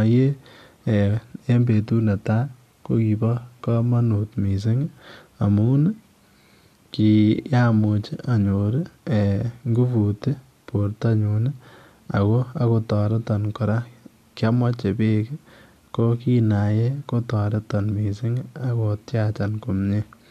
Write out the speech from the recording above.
ayee eeh en betut netai ko kiboo kamanut missing amuun ii komuuch anyoor, nguvuut ii borto nyuun ii ako taretaan kora kotaretii biik ko kin ayee kotaretan ak tyachaan komyei